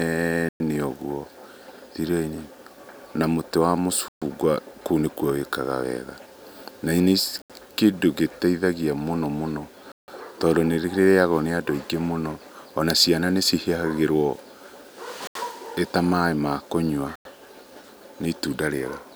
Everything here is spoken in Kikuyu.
nene ũguo. Na mũtĩ wa mũcungwa kũu nĩkuo wĩkaga wega, na nĩ kĩndũ gĩteithagia mũno mũno tondũ nĩ rĩrĩagwo nĩ andũ aingĩ mũno. Ona ciana nĩ cihihagĩrwo rĩta maaĩ ma kũnyua. Nĩ itunda rĩega.